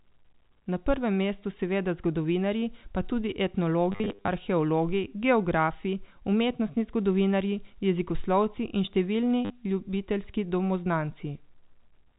Na prvem mestu seveda zgodovinarji, pa tudi etnologi, arheologi, geografi, umetnostni zgodovinarji, jezikoslovci in številni ljubiteljski domoznanci.